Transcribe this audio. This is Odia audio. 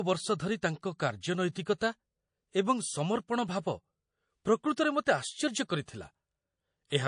ବର୍ଷ ଧରି ତାଙ୍କ କାର୍ଯ୍ୟ ନୈତିକତା ଏବଂ ସମର୍ପଣ ଭାବ ପ୍ରକୃତରେ ମୋତେ ଆଶ୍ଚର୍ଯ୍ୟ କରିଥିଲା, ଏହା